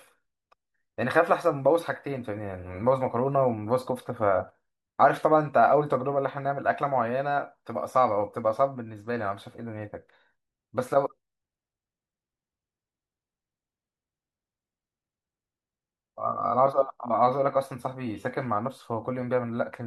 يعني خاف لحسن نبوظ حاجتين فاهمني يعني نبوظ مكرونه ونبوظ كفته ف عارف طبعا انت اول تجربه اللي احنا نعمل اكله معينه بتبقى صعبه او بتبقى صعب بالنسبه لي انا مش عارف ايه دنيتك بس لو انا عاوز أقول- انا عاوز اقول لك اصلا صاحبي ساكن مع نفسه فهو كل يوم بيعمل الاكل